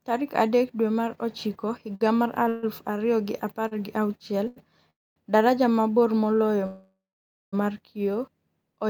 tarik adek dwe mar ochiko higa mar aluf ariyo gi apar gi auchiel. Daraja mabor moloyo mar kioo